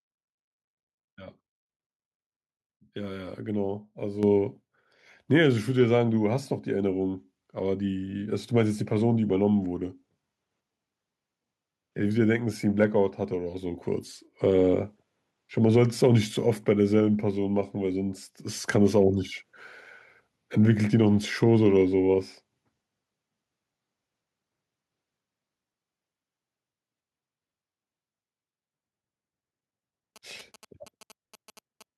ja, ja, ja, genau. Also. Nee, also ich würde ja sagen, du hast noch die Erinnerung, aber die, also du meinst jetzt die Person, die übernommen wurde. Ja, Ich würde ja denken, dass sie einen Blackout hatte oder so kurz. Äh, schon mal sollte es auch nicht zu oft bei derselben Person machen, weil sonst ist, kann das auch nicht. Entwickelt die noch einen Schoß oder sowas.